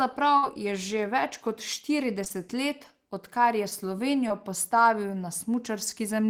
Pravzaprav je že več kot štirideset let, od kar je Slovenijo postavil na smučarski